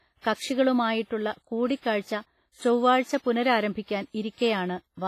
കക്ഷികളുമായിട്ടുള്ള കൂടിക്കാഴ്ച്ച ചൊവ്വാഴ്ച പുനരാരംഭിക്കാൻ ഇരിക്കെയാണ്